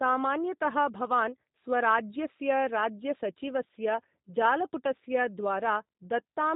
सामान्यतः भवान् स्वराज्यस्य राज्यसचिवस्य जालपुटस्य द्वारा